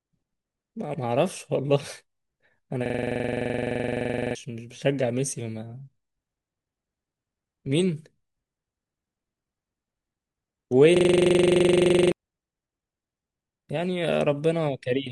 لا ما اعرفش والله انا مش مش بشجع ميسي وما مين بوينس يعني ربنا كريم